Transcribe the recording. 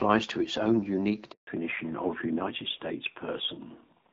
applies to its own unique definition of United States person.